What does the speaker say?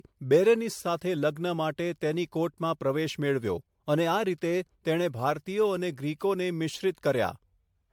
Berenice સાથે લગ્ન માટે તેની કોર્ટમાં પ્રવેશ મેળવ્યો અને આ રીતે, તેણે ભારતીયો અને ગ્રીકોને મિશ્રિત કર્યા.